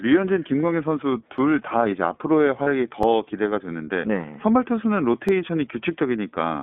류현진, 김광현 선수 둘 다 이제 앞으로의 활약이 더 기대가 되는데 네. 선발 투수는 로테이션이 규칙적이니까